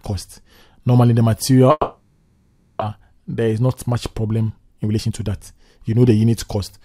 cost. Normally the material labor, there is not much problem in relation to that. You know the unit cost.